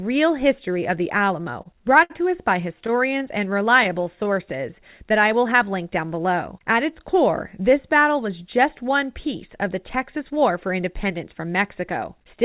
real history of the Alamo, brought to us by historians and reliable sources that I will have linked down below. At its core, this battle was just one piece of the Texas War for Independence from Mexico. Still